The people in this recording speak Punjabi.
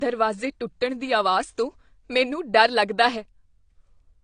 ਦਰਵਾਜ਼ੇ ਟੁੱਟਣ ਦੀ ਆਵਾਜ਼ ਤੋਂ ਮੈਨੂੰ ਡਰ ਲੱਗਦਾ ਹੈ।